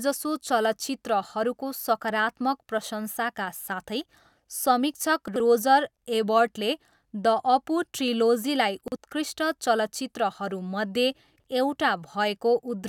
चलचित्रहरूको सकारात्मक प्रशंसाका साथै, समीक्षक रोजर एबर्टले द अपु ट्रिलोजीलाई उत्कृष्ट चलचित्रहरूमध्ये एउटा भएको